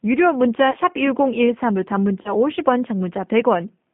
유료 문자 샵 1013으로 단문자 50원, 장문자 100원